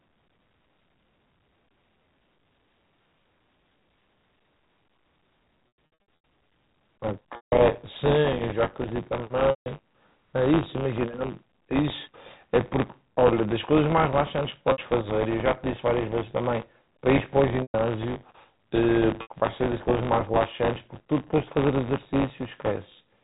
Ok, sim, jacuzzi também. É isso, imagina, não- é isso. É porque, olha, das coisas mais relaxantes que podes fazer, e eu já te disse várias vezes também, para ires para o ginásio, eh, porque vai ser das coisas mais relaxantes, porque tu depois de fazer exercício, esquece.